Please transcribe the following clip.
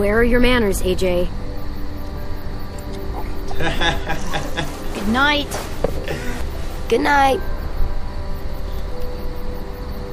Where are your manners, AJ? night. Good night.